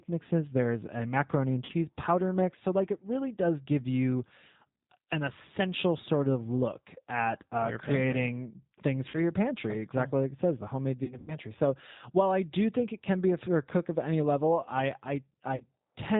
mixes. There's a macaroni and cheese powder mix. So, like, it really does give you an essential sort of look at uh, creating pantry. things your pantry. That's exactly cool. like it says, the homemade vegan pantry. So while I do think it can be for a cook of any level, I I I tend